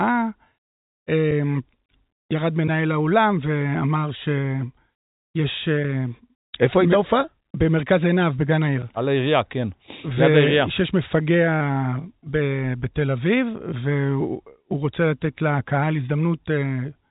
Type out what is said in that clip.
uh, אה, ירד מנהל האולם ואמר שיש... Uh, איפה הייתה הופעה? במרכז עיניו, בגן העיר. על העירייה, כן. ו- ליד העירייה. שיש מפגע ב- בתל אביב, והוא רוצה לתת לקהל הזדמנות uh,